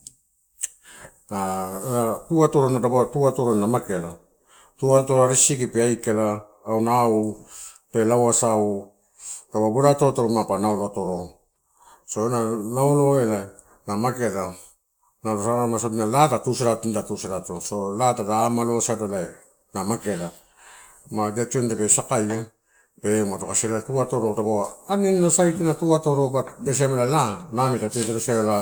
ah tuatoro dapau tuatoro na mageala, tuatoro arisisiki e aikala, auna au ppe lau asau. Taupa bola atoato mapa naulo atoro. So, ena naulo eh na mageala, nala rarema sodina laa ta tuisalato nida tusadato. So laa tada amuloaisada ela na mageala. Ma ida tioni tape sakaio eh umado kasi ela tuatoro amani era sat na tuatoroba isa siame laa name ta tereresada ela